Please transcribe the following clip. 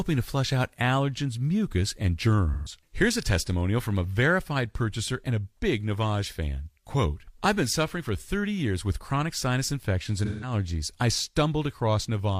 helping to flush out allergens, mucus, and germs. Here's a testimonial from a verified purchaser and a big Navage fan. Quote, I've been suffering for 30 years with chronic sinus infections and allergies. I stumbled across Navage.